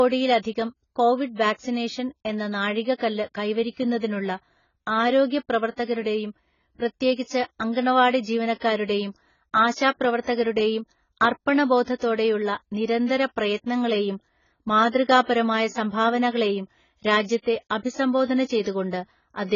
കോടിയിലധികം Covid vaccination‍ എന്ന നാഴികക്കല്ല് കൈവരിക്കുന്നതിനുള്ള ആരോഗ്യ പ്രവർത്തകരുടെയും പ്രത്യേകിച്ച് അംഗണവാടി ജീവനക്കാരുടെയും ആശാ പ്രവർത്തകരുടെയും അർപ്പണബോധത്തോടെയുള്ള നിരന്തര പ്രയത്നങ്ങളേയും മാതൃകാപരമായ സംഭാവനകളേയും രാജ്യത്തെ അഭിസംബോധന ചെയ്തുകൊണ്ട്